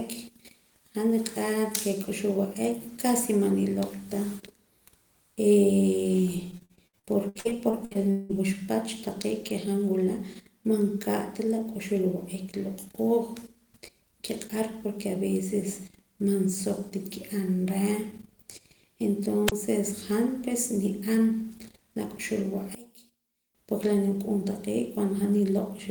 han niq'ar ke k'uxb'al wa'ek casi man niloq' ta ¿por qué? Porke niwuxpach taqee' ke han wula man ka'ta la k'uxb'al wa'ek loq'ooj nkiq'ar ke aveces man suq ta nki'an reh entonces han pues ni'an la k'uxb'al wa'ek porke la wuk'uun taqee' naq han niloq' k'uxb'al